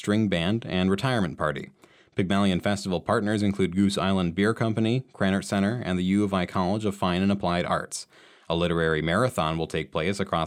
String Band, and Retirement Party. Pygmalion Festival partners include Goose Island Beer Company, Krannert Center, and the U of I College of Fine and Applied Arts. A literary marathon will take place across